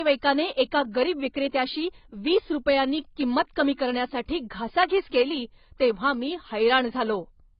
नातेवाईकाने एका गरीब विक्रेत्याशी वीस रुपयांनी किंमत कमी करण्यासाठी घासाघिस केली तेव्हा मी हैराण झालो.